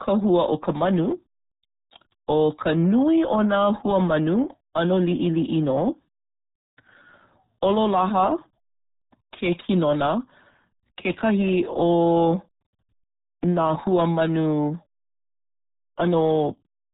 ka hua o ka manu. ʻO ka nui o nā hua manu, ʻano liʻiliʻi nō. ʻOlolaha ke kinona. Kekahi o nā hua manu…ʻano…